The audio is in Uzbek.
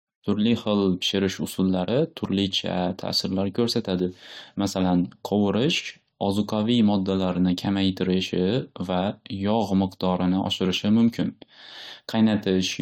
Turli xil pishirish usullari turlicha ta'sirlar ko'rsatadi. Masalan, qovurish ozuqaviy moddalarni kamaytirishi va yog' miqdorini oshirishi mumkin. Qaynatish